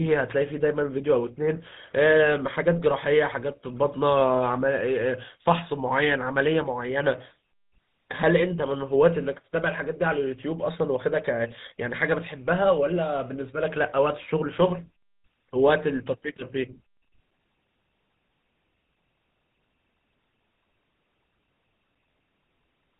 هتلاقي فيه دايما فيديو او اتنين آه، حاجات جراحية حاجات باطنة عمل... آه، آه، فحص معين عملية معينة هل انت من هواة انك تتابع الحاجات دي على اليوتيوب اصلا واخدها ك يعني حاجة بتحبها ولا بالنسبة لك لا وقت الشغل شغل هواة الترفيه ترفيه